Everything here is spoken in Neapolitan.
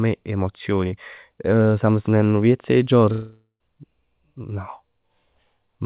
me emozioni. Stamm sentenn nu piezz 'e Giorgia? No.